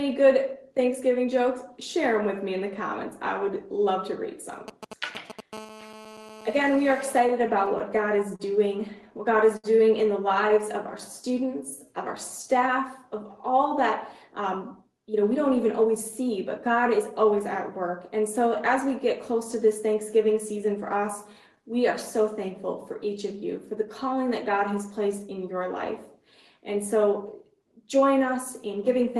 any good Thanksgiving jokes, share them with me in the comments. I would love to read some. Again, we are excited about what God is doing, what God is doing in the lives of our students, of our staff, of all that, um, you know, we don't even always see, but God is always at work. And so as we get close to this Thanksgiving season for us, we are so thankful for each of you, for the calling that God has placed in your life. And so join us in giving